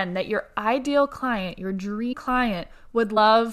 that your ideal client, your dream client, would love